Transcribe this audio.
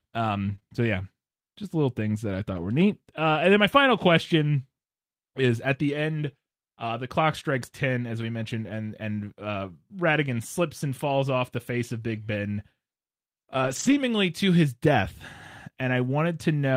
Um, so yeah, just little things that I thought were neat. Uh, and then my final question is at the end, uh, the clock strikes 10, as we mentioned, and, and uh, Ratigan slips and falls off the face of Big Ben, uh, seemingly to his death. And I wanted to